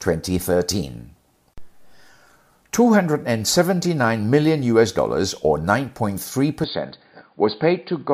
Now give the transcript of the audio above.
2013. 279 million US dollars or 9.3% was paid to